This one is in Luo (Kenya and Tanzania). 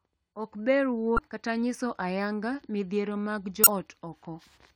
Ok ber wuoye kata nyiso ayanga midhiero mag joot oko.